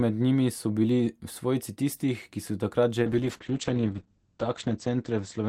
med njimi so bili svojci tistih, ki so takrat že bili vključeni v takšne centre v